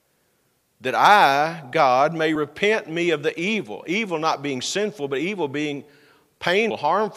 that I, God, may repent me of the evil, evil not being sinful, but evil being painful, harmful